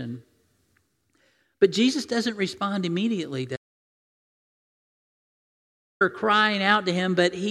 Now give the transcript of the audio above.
But Jesus doesn't respond immediately, does her crying out to him, but he